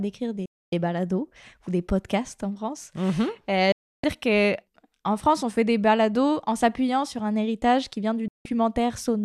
d'écrire des, des, balados ou des podcasts en France. Mhm. Euh, c'est-à-dire que en France, on fait des balados en s'appuyant sur un héritage qui vient du documentaire sonore